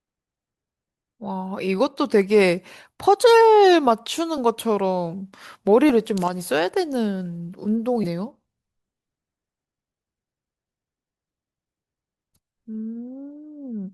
와, 이것도 되게 퍼즐 맞추는 것처럼 머리를 좀 많이 써야 되는 운동이네요. 음.